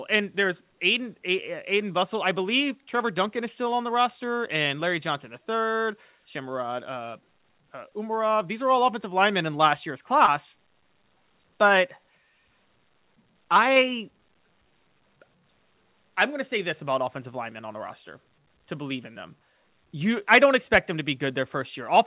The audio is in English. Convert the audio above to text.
And there's Aiden Aiden Bustle. I believe Trevor Duncan is still on the roster, and Larry Johnson the third, Shamurad uh, uh, Umarov. These are all offensive linemen in last year's class. But I I'm going to say this about offensive linemen on the roster to believe in them you I don't expect them to be good their first year.